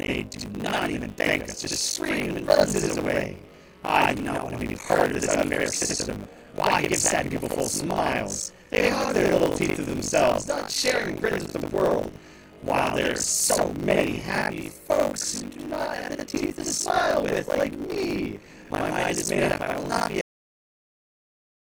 they do not even thank us, just scream and runs his away. I do not want to be part of this unfair system. Why give sad people false smiles? They hog their little teeth to themselves, not sharing grins with the world. While there are so many happy folks who do not have the teeth to smile with, like me. My mind is made up. I will not be